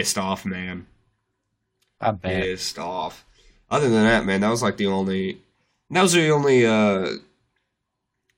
off, man. I bet. Pissed off. Other than that, man, that was like the only. That was the only. uh That